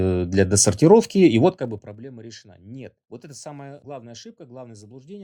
э, для досортировки. И вот как бы проблема решена. Нет. Вот это самая главная ошибка, главное заблуждение,